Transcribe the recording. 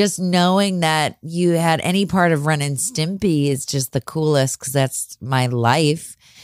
just knowing that you had any part of Ren and Stimpy is just the coolest because that's my life.